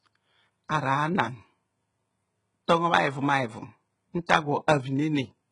ara nan hogho bha hevuma'hevum nta gwo avinene